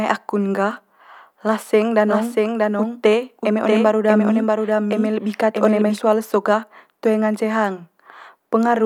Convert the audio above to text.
mai aku'n gah laseng danong ute eme one mbaru dami eme lebi kat one mai sua leso gah toe ngance hang. Pengaru